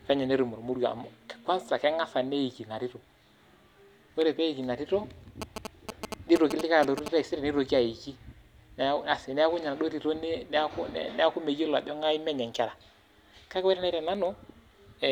penyo netum ormoruo amu kwanza neiki ina tito ,ore pee eiki ina tito neitoki taisere likae nelotu aiki asi neeku ninye enaduo tito neeku meyiolo ajo ngae menye nkera. kake ore naaji tenanu